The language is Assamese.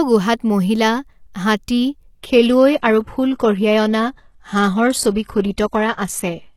গুহাত মহিলা, হাতী, খেলুৱৈ আৰু ফুল কঢ়িয়াই অনা হাঁহৰ ছবি খোদিত কৰা আছে।